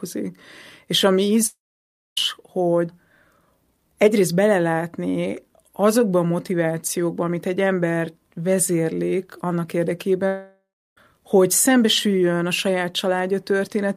És ami izgalmas, hogy egyrészt belelátni azokba a motivációkba, amit egy ember vezérlik annak érdekében, hogy szembesüljön a saját családja